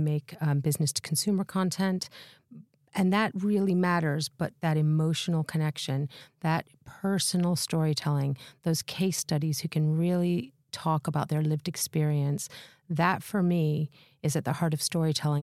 make um, business to consumer content, and that really matters, but that emotional connection, that personal storytelling, those case studies who can really talk about their lived experience, that for me is at the heart of storytelling.